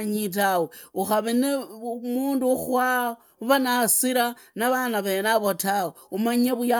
ukavamundu wakuvaa naasira na varia renavo tawe uvamanye vuyanzi